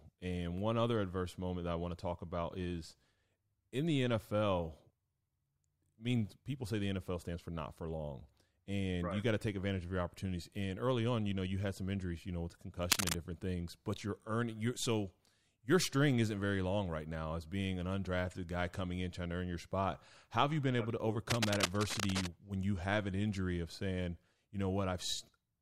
And one other adverse moment that I want to talk about is in the NFL. I mean, people say the NFL stands for not for long, and right. you got to take advantage of your opportunities. And early on, you know, you had some injuries, you know, with concussion and different things, but you're earning your so your string isn't very long right now as being an undrafted guy coming in trying to earn your spot. How have you been able to overcome that adversity when you have an injury of saying, you know what, I've